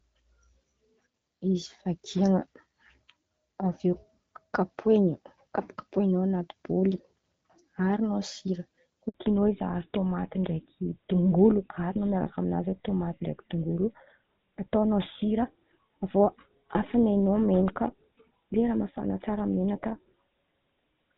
Izy vakian̈a, avy eo kapoin̈y kapokapoin̈ao an̈aty bôly, aharon̈ao sira kô tian̈ao izy, aharon̈ao tômaty ndraiky dongolo; aharon̈ao miaraka aminazy tômaty ndraiky dongolo, ataon̈ao sira avy eo afanain̈ao menakà lera mafan̈a tsara menakà